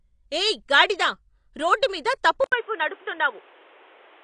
ఏయ్, గాడిద. రోడ్డు మీద తప్పు వైపు నడుపుతున్నావు.